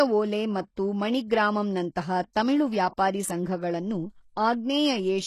ಅಯ್ಯವೋಲೆ ಮತ್ತು ಮಣಿಗ್ರಾಮಂನಂತಹ ತಮಿಳು ವ್ಯಾಪಾರಿ ಸಂಘಗಳನ್ನು ಆಗ್ನೇಯ